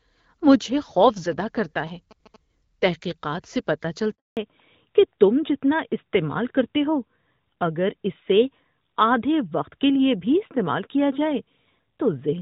مجھے خوفزدہ کرتا ہے۔ تحقیقات سے پتہ چلتا ہے کہ تم جتنا استعمال کرتے ہو اگر اس سے آدھے وقت کے لیے بھی استعمال کیا جائے تو ذہنی